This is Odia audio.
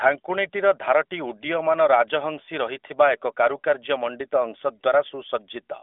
ଢାଙ୍କୁଣୀଟିର ଧାରଟି ଉଡ୍ଡୀୟମାନ ରାଜହଂସୀ ରହିଥିବା ଏକ କାରୁକାର୍ଯ୍ୟ ମଣ୍ଡିତ ଅଂଶ ଦ୍ୱାରା ସୁସଜ୍ଜିତ ।